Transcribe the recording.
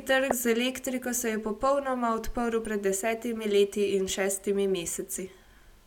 trg z elektriko se je popolnoma odprl pred desetimi leti in šestimi meseci.